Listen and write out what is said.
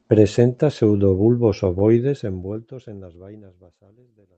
Presenta pseudobulbos ovoides envueltos en las vainas basales de